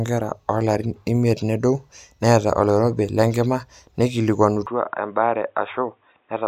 oonkera oolarin imiet nedou naata oloirobi le nkima naaikilikwanutwa embaare aashu